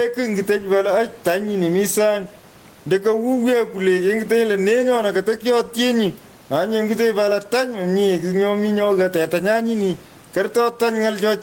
kigh. nyitenyi pat lo tany nyini mi sany. ndoko wuw yee kwulee kengitenyi lo nee nyona koyo kiotyenyi. anyi nyee ngitenyi pat lo tany mominye kigh nyomi nyo ghaa. tetanyan nyini. Kortoi tany ny’al cho